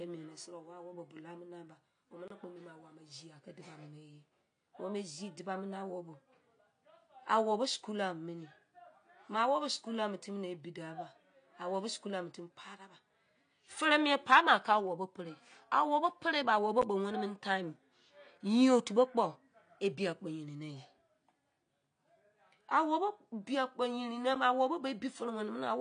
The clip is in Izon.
wa wobo wo mene wo me zi deda mo ne owobo owobo schoola mune ma owobo schoola mutimi be ebi de ba owobo schoola mutimi pai mene, fere mien pai mo ke owobo preye owobo pre bo owobo bo wene time, yein otu bo kpo ebi akpo yerin neye owobo ebi akpo yerin ne me, owobo bo ebi fere wene,